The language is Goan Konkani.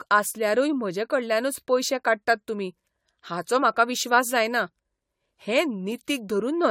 आसल्यारूय म्हजेकडल्यानूच पयशें काडटात तुमी हाचो म्हाका विश्वास जायना. हें नितीक धरून न्हय.